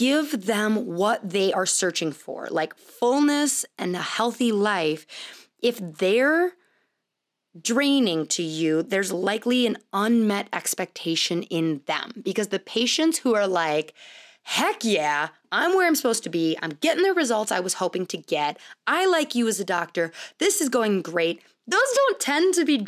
give them what they are searching for, like fullness and a healthy life. If they're draining to you, there's likely an unmet expectation in them because the patients who are like, heck yeah, I'm where I'm supposed to be, I'm getting the results I was hoping to get, I like you as a doctor, this is going great. Those don't tend to be